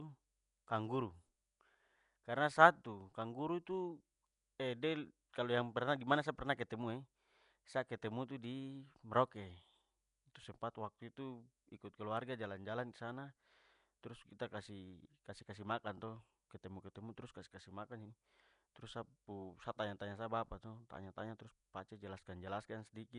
kanguru. karna satu, kanguru tu kalo yang pernah dimana sa pernah ketemu- sa ketemu itu di merauke. Itu sempat waktu itu ikut keluarga jalan-jalan disana, trus kita kasih kasih- kasih makan to, ketemu- ketemu trus kasih- kasih makan trus sa pu- sa tanya-tanya sa bapa to, tanya-tanya- trus pace jelaskan-jelaskan sedikit.